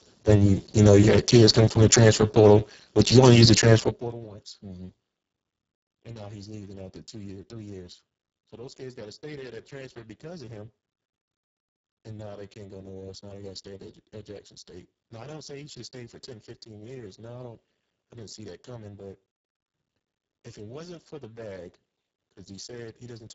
And you you know you had kids come from the transfer portal, which you only use the transfer portal once. Mm-hmm. And now he's leaving after two year three years. So those kids got to stay there that transferred because of him. And now they can't go nowhere else. Now they got to stay at, at Jackson State. Now, I don't say he should have stayed for 10, 15 years. No, I don't. I didn't see that coming. But if it wasn't for the bag, because he said he doesn't